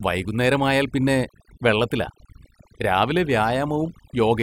വൈകുന്നേരമായാല്‍ പിന്നെ വെള്ളത്തിലാ, രാവിലെ വ്യായാമവും യോഗയും,